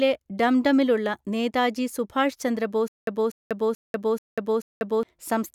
ഡം ഡമിലുള്ള നേതാജി സുഭാഷ് ചന്ദ്രബോസ്